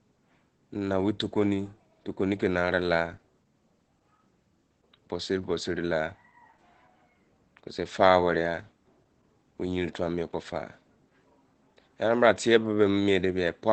Nana owei sohomi, tokoni ke ena re la, posi-posi la fa e-where ke yen mene yoi koo